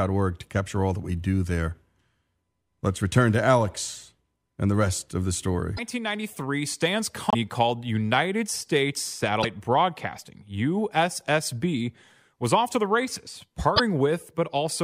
to capture all that we do there. Let's return to Alex and the rest of the story. 1993, Stan's company called United States Satellite Broadcasting, USSB, was off to the races, partnering with but also